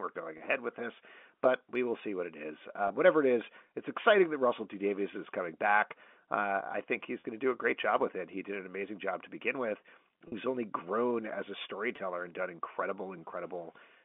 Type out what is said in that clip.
We're going ahead with this, but we will see what it is. Uh, whatever it is, it's exciting that Russell T Davies is coming back. Uh, I think he's going to do a great job with it. He did an amazing job to begin with. He's only grown as a storyteller and done incredible, incredible